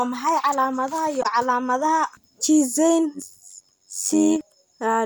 Waa maxay calaamadaha iyo calaamadaha Schizencephaly?